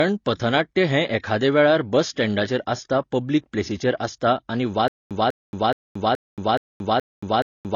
पथनाट्य हें एखादे वेळार बस स्टँडाचेर आसता पब्लीक प्लेसीचेर आसता आनी वाद्यां